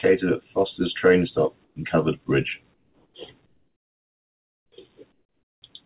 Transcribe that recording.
located at Foster's train stop and covered bridge.